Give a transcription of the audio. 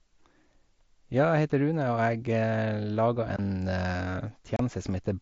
Ja, jeg heter Rune og jeg laga en tjeneste som heter